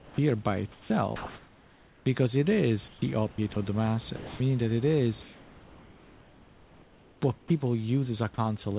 disappear by itself because it is the opiate the masses, meaning that it is what people use as a consolation,